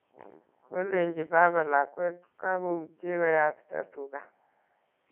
Kolenji baba lakwet kagoutye koyatita tuga